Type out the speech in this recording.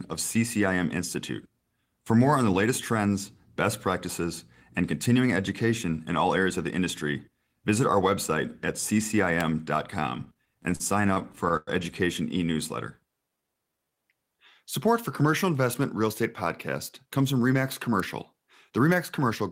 of CCIM Institute. For more on the latest trends, best practices, and continuing education in all areas of the industry, visit our website at ccim.com and sign up for our education e newsletter. Support for Commercial Investment Real Estate Podcast comes from REMAX Commercial. The REMAX Commercial